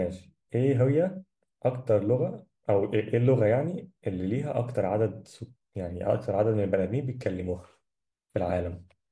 ماشي إيه هي أكتر لغة أو إيه إيه اللغة يعني اللي ليها أكتر عدد سك- يعني أكتر عدد من البني آدمين بيتكلموها في العالم